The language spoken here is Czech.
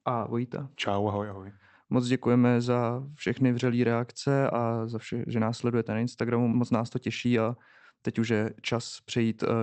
A Vojta. Čau, ahoj, ahoj. Moc děkujeme za všechny vřelé reakce a za vše, že nás sledujete na Instagramu. Moc nás to těší a teď už je čas přejít eh,